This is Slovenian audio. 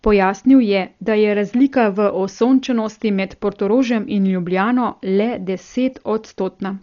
Pojasnil je, da je razlika v osončenosti med Portorožem in Ljubljano le desetodstotna.